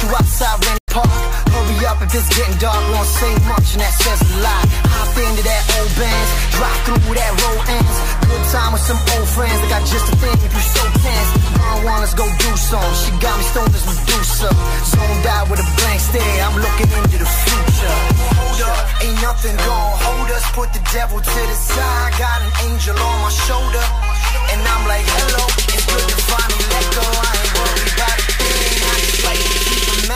you outside Rennie Park. Hurry up if it's getting dark. We don't say much and that says a lot. Hop into that old Benz. Drive through that road ends. Good time with some old friends. I got just a thing if you so tense. Marijuana's go do some. She got me stoned as Medusa. nothing to hold us. Put the devil to the side. Got an angel on my shoulder. And I'm like, hello, it's good to finally let go. I ain't worried about a thing. I just like to keep it